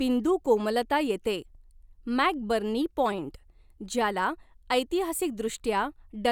बिंदू कोमलता येते मॅकबर्नी पॉइंट, ज्याला ऐतिहासिकदृष्ट्या